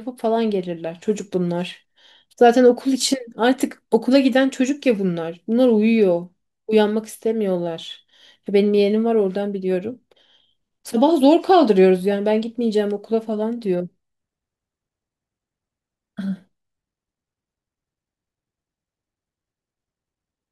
yapıp falan gelirler. Çocuk bunlar. Zaten okul için artık okula giden çocuk ya bunlar. Bunlar uyuyor. Uyanmak istemiyorlar. Ya benim yeğenim var oradan biliyorum. Sabah zor kaldırıyoruz yani ben gitmeyeceğim okula falan diyor.